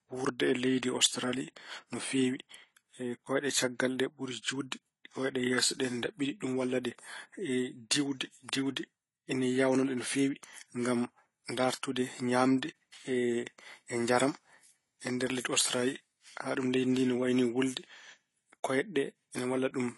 wuurde e leydi Ostarali no feewi. kooyɗe caggal ɗe ɓuri juutde, kooyɗe yeeso ɗe ina ndaɓɓiɗi, ɗum walla ɗe diwde- diwde. Ina haawnaa ɗe no feewi ngam ndaartude ñaamde e njaram e nder leydi Ostarali. Sana ɗum leydi ndi no wayni wulde, kooyɗe ina walla ɗum